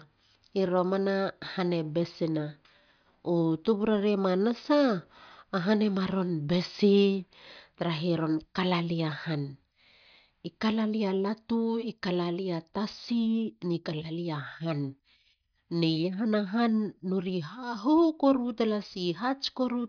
i romana han e besina. u tuburare manasa a han e maron besi tara he ron kalalei a han. I kalalei a latu. i kalalei a tasi ne kalalei a han. Ne i iahanahan nori hahuhu talasi. hats koru